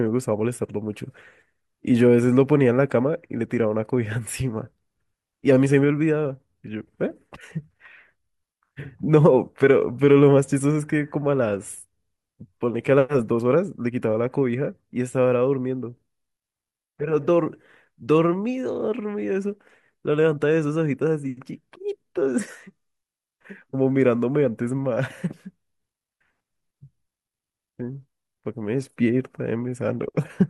me gustaba molestarlo mucho. Y yo a veces lo ponía en la cama y le tiraba una cobija encima. Y a mí se me olvidaba. Y yo, ¿eh? No, pero, pero lo más chistoso es que como a las, ponle que a las dos horas le quitaba la cobija y estaba ahora durmiendo. Pero dor, dormido, dormido, eso. Lo levantaba de esos ojitos así chiquitos, como mirándome antes más. Para que me despierta, eh, me sano.